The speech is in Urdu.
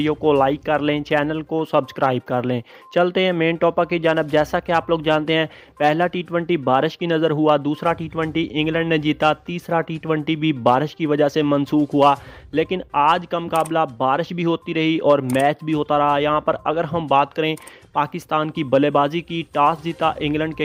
ویڈیو کو لائک کر لیں چینل کو سبسکرائب کر لیں چلتے ہیں مین ٹاپک کی جانب جیسا کہ آپ لوگ جانتے ہیں پہلا ٹی ٹوینٹی بارش کی نظر ہوا دوسرا ٹی ٹوینٹی انگلینڈ نے جیتا تیسرا ٹی ٹوینٹی بھی بارش کی وجہ سے منسوخ ہوا لیکن آج کا مقابلہ بارش بھی ہوتی رہی اور میچ بھی ہوتا رہا یہاں پر اگر ہم بات بات کریں پاکستان کی بلے بازی کی ٹاس جیتا انگلینڈ کے